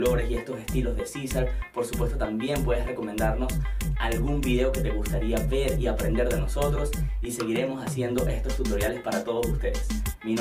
colores y estos estilos de César. Por supuesto, también puedes recomendarnos algún video que te gustaría ver y aprender de nosotros y seguiremos haciendo estos tutoriales para todos ustedes. Mi